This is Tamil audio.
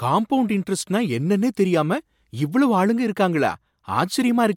காம்பௌண்ட் இன்டெரெஸ்ட்னா என்னன்னே தெரியாம இவ்வளவு ஆளுங்க இருக்காங்களா! ஆச்சரியமா